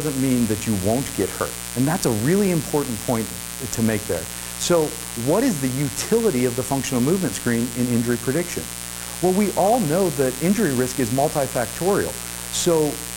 doesn't mean that you won't get hurt. And that's a really important point to make there. So what is the utility of the functional movement screen in injury prediction? Well, we all know that injury risk is multifactorial. So